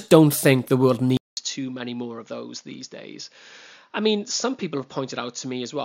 don't think the world needs too many more of those these days. I mean, some people have pointed out to me as well